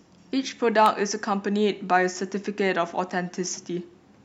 each product is accompanied by a certificate of authenticity